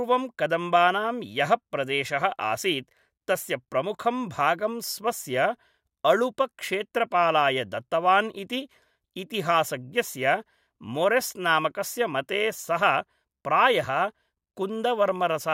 पूर्वं कदम्बानां यः प्रदेशः आसीत् तस्य प्रमुखं भागं स्वस्य अळुपक्षेत्रपालाय दत्तवान् इति, इतिहासज्ञस्य मोरेस् नामकस्य मते सः प्रायः कुन्दवर्मरसः